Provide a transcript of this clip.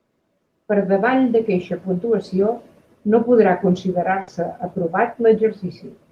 Per davall d'aqueixa puntuació, no podrà considerar-se aprovat l'exercici.